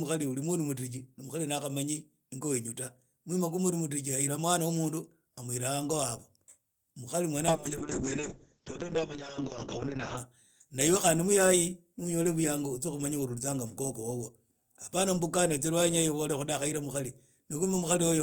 mukhari ni uli mundu mudiriji khali amanyi wenyu ta mundu mudiriji na anyola mkhari amulerha hango aboamanye bulahi bwne toto ndamanya hango habona muyayi ni uba ni bwiyangu umanye ha warwitsa mokhokho wobo apana mubukhane tsa ilwanyi eyo obole khu ndakhahila mukhali na khumbe mukhali oyo